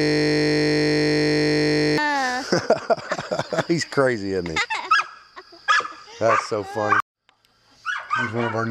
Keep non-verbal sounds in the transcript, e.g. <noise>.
chasing Uh-huh. <laughs> He's crazy, isn't he? That's so funny. Here's one of our